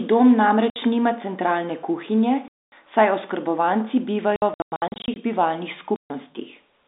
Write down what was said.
dom namreč nima centralne kuhinje, saj oskrbovanci bivajo v manjših bivalnih skupnostih.